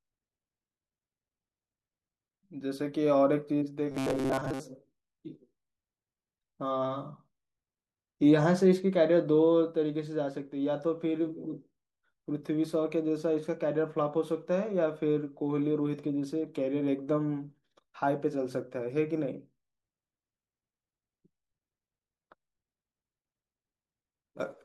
जैसे कि और एक चीज देख ले यहाँ से हाँ यहाँ से इसकी कैरियर दो तरीके से जा सकती है या तो फिर पृथ्वी शॉ के जैसा इसका कैरियर फ्लॉप हो सकता है या फिर कोहली रोहित के जैसे कैरियर एकदम हाई पे चल सकता है है कि नहीं अ,